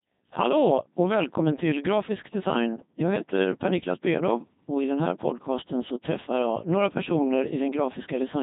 Hallå och välkommen till Grafisk design. Jag heter Per-Niklas Bedov och i den här podcasten så träffar jag några personer i den grafiska